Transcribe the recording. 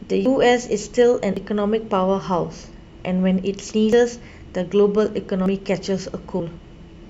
the U S is still an economic power house and when it sneezes the global economy catches a cold